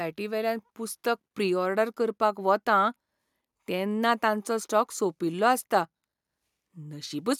वेल्यान पुस्तक pre order करपाक वतां तेन्ना तांचो स्टॉक सोंपिल्लो आसता. नशीबच